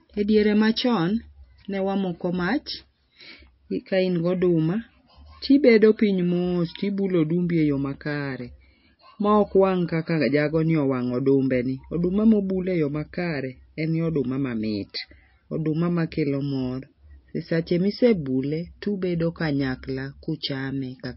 E diere machon ne wamoko mach kain goduma tibedo piny mos tibulo odumbi e yo makare maok wang kaka jagoni owango odumbeni. Oduma ma obul e yoo makare en oduma mamit ,oduma makelo mor .Sache misebule tubedo kanyakla kuchame kaka